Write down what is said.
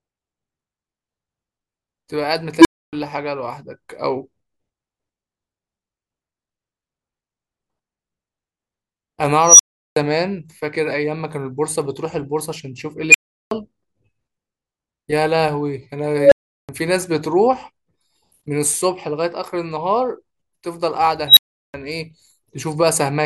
تبقى قاعد متابع كل حاجة لوحدك او انا زمان فاكر ايام ما كان البورصة بتروح البورصة عشان تشوف ايه اللي بيحصل يا لهوي انا في ناس بتروح من الصبح لغاية آخر النهار تفضل قاعدة عشان إيه تشوف بقى سهمها